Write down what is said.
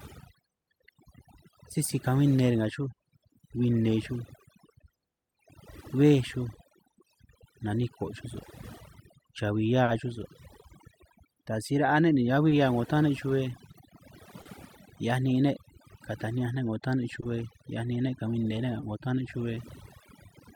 sisi kabin nne re' nga xuj bin nne xuj, bbéj xuj naniko' xuj so' yahui hia xuj so' taj si ra'a ne' ni ahui hia 'ngo tán ne' yuhue, hiaj ni'in ne' kataj ni'ñanj ne' 'ngo tán ne' yuhue hiaj ni'in ne' kabin nne ne' nga 'ngo tán ne' yuhue,